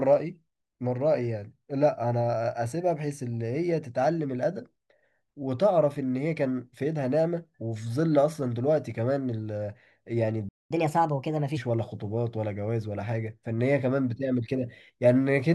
رايي من رايي يعني لا انا اسيبها بحيث ان هي تتعلم الادب وتعرف ان هي كان في ايدها نعمة وفي ظل اصلا دلوقتي كمان ال- يعني الدنيا صعبة وكده مفيش ولا خطوبات ولا جواز ولا حاجة فان هي كمان بتعمل كده يعني انك